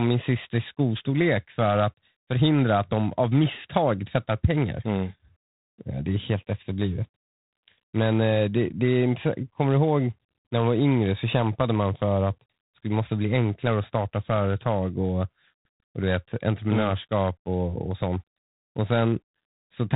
min systers skostorlek för att förhindra att de av misstag tvättar pengar. Mm. Ja, det är helt efterblivet. Men eh, det, det är kommer du ihåg när man var yngre så kämpade man för att det måste bli enklare att starta företag och, och du vet, entreprenörskap mm. och, och sånt. Och sen så